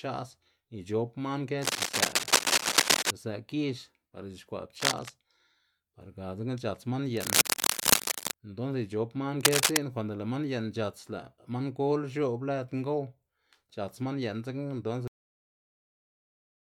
pcha's ic̲h̲op man kë c̲h̲isë' c̲h̲isë' gix para c̲h̲uskwa' pcha's, par ga dzekna c̲h̲ats man yë'n, entonse ic̲h̲op man kë dzi'n konde lë' man yë'n c̲h̲ats lë' man gol x̱o'b lëd ngow c̲h̲ats man yë'n dzekna entonse